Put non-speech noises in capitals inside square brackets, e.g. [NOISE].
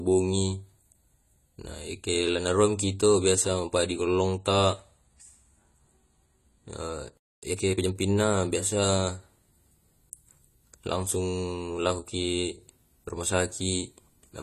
menjiobongi. Na eke nalarongki to biasa, mabadi gollong ta eh [HESITATION] eke pajampinna. Biasa langsung [HESITATION] laoki rumah saki.